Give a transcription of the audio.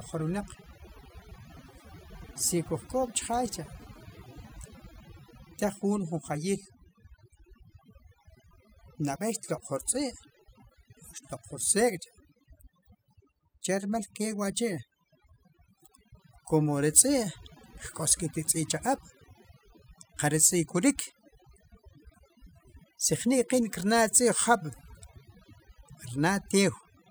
ojor wnaq si kujk'ob' chjaay cha' te jun junjayi'l nab'ey xtloq' ju rtz'i' xloq' ju rtzek' che rmal ke wa' chi' kumo ri tz'i' kk'osk'it ri tz'i' chaqab' qa ri tz'i' kwrik si jnik' qi'n krna' tz'i' jab' krna' tew